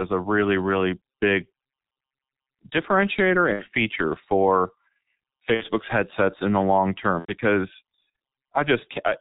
as a really really big differentiator feature for Facebook's headsets in the long term because I just can't, I,